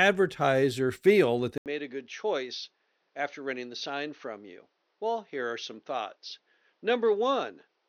advertiser feel that they made a good choice after renting the sign from you? Well, here are some thoughts. Number one,